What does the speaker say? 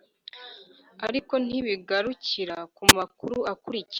ariko ntibigarukira ku makuru akurikira: